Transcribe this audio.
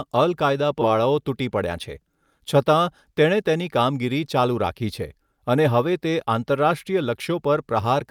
અલ કાયદા સત્તાવાળાઓ તૂટી પડ્યાં છે, છતાં, તેણે તેની કામગીરી ચાલુ રાખી છે અને હવે તે આંતરરાષ્ટ્રીય લક્ષ્યો પર પ્રહાર